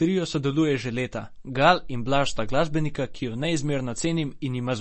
Trio sodeluje že leta: 'Gal in Blaž sta glasbenika, ki ju neizmerno cenim in jima